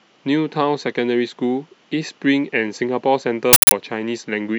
New Town Secondary School East SPRING and Singapore Centre For Chinese Language